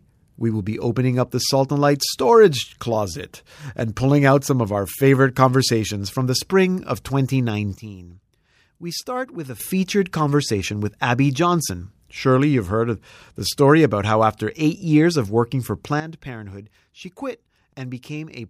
we will be opening up the Salt and Light storage closet and pulling out some of our favorite conversations from the spring of 2019. We start with a featured conversation with Abby Johnson. Surely you've heard of the story about how, after eight years of working for Planned Parenthood, she quit and became a